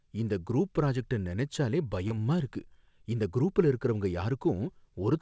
இந்த குரூப் ப்ராஜக்ட்ட நனைச்சாலே பயமா இருக்கு, இந்த குரூப்ல இருக்குறவங்க யாருக்கும் ஒருத்தர